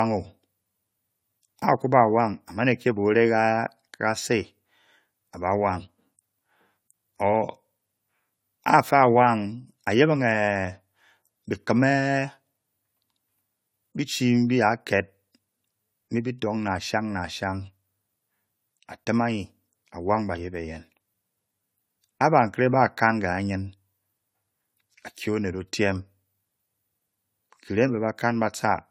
bion